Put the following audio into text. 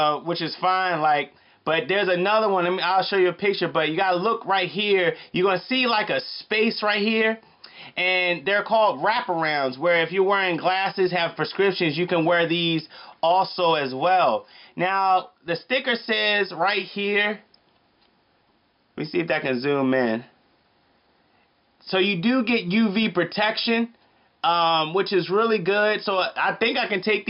uh, which is fine. Like, but there's another one. I mean, I'll show you a picture, but you gotta look right here. You're gonna see like a space right here. And they're called wraparounds, where if you're wearing glasses, have prescriptions, you can wear these also as well. Now, the sticker says right here, let me see if I can zoom in. So you do get UV protection, um, which is really good. So I think I can take